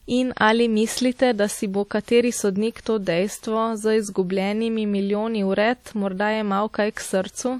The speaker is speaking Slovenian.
In ali mislite, da si bo kateri sodnik to dejstvo, z izgubljenimi milijoni vred, morda jemal kaj k srcu?